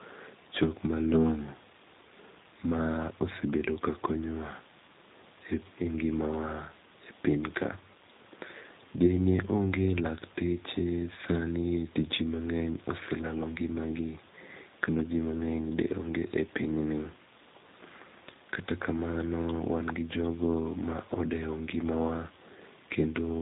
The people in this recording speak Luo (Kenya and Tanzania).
jok malong'o ma osebedo ka konyowa e ngimawa e piny ka. Dine onge lakteche sani di ji mang'eny oselalo ngimagi kendo ji mang'eny de onge e piny ni. Kata kamano, wan gi jogo ma odewo ngimawa kendo